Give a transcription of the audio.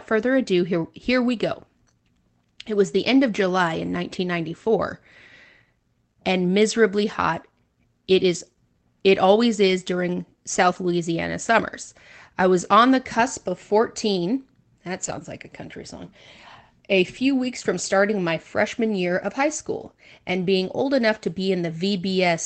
further ado, here, here we go. It was the end of July in 1994 and miserably hot. It is it always is during South Louisiana summers. I was on the cusp of 14. That sounds like a country song a few weeks from starting my freshman year of high school and being old enough to be in the VBS